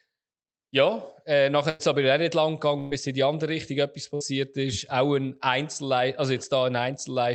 Ja, äh, nachher ist es aber auch nicht lang gegangen, bis in die andere Richtung etwas passiert ist. Auch ein Einzelleistung, also jetzt da eine Einzelleistung